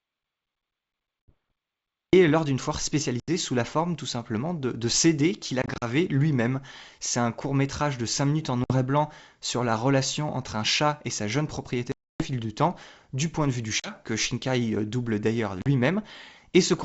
et lors d'une foire spécialisée sous la forme tout simplement de, de CD qu'il a gravé lui-même. C'est un court métrage de 5 minutes en noir et blanc sur la relation entre un chat et sa jeune propriétaire fil du temps, du point de vue du chat, que Shinkai euh, double d'ailleurs lui-même, et ce court